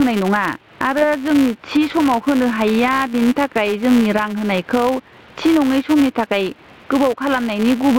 होनाय नङा आरो जोंनि थि समाव होनो हायैआ बिनि थाखाय जोंनि रां होनायखौ थि नङै समनि थाखाय गोबाव खालामनायनि गुबुन